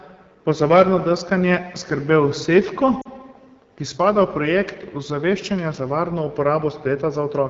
bo za varno deskanje skrbel Sejfko, ki spada v projekt osveščanja za varno uporabo spleta za otroke.